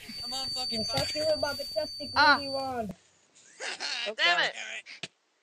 I'm on fucking fire. ah. Damn it!